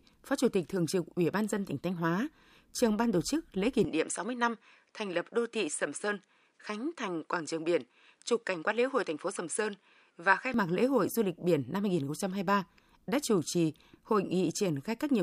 Phó Chủ tịch Thường trực Ủy ban dân tỉnh Thanh Hóa, trường ban tổ chức lễ kỷ niệm 60 năm thành lập đô thị Sầm Sơn, khánh thành quảng trường biển, chụp cảnh quan lễ hội thành phố Sầm Sơn và khai mạc lễ hội du lịch biển năm 2023 đã chủ trì hội nghị triển khai các nhiệm